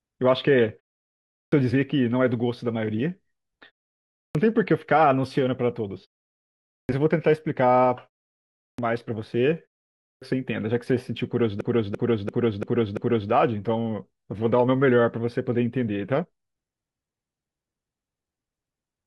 Eu acho que é eu dizer que não é do gosto da maioria. não tem por que eu ficar anunciando para todos. eu vou tentar explicar mais para você. que você entenda, já que você sentiu curiosidade, então eu vou dar o meu melhor para você poder entender, tá?